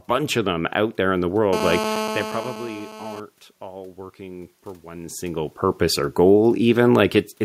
bunch of them out there in the world, like they probably aren't all working for one single purpose or goal, even. Like it's